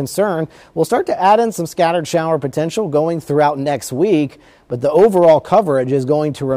concerned, we'll start to add in some scattered shower potential going throughout next week, but the overall coverage is going to